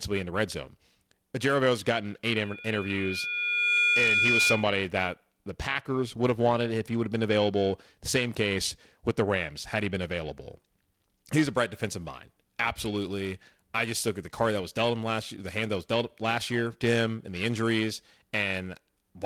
in the red zone. Ejiro Evero's gotten eight interviews, and he was somebody that the Packers would have wanted if he would have been available. The same case with the Rams had he been available. He's a bright defensive mind absolutely. I just look at the card that was dealt him last year, the hand that was dealt last year to him, and the injuries, and